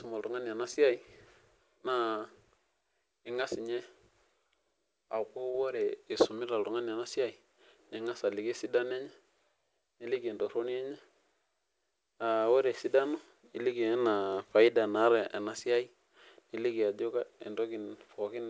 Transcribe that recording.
oltungani ena siai naa, ingas ninye aaku ore isumita oltungani ena siai niliki esidano enye niliki entoroni enye, aa ore esidano iliki anaa faida naata ena siai niliki anaa ajo entoki pookin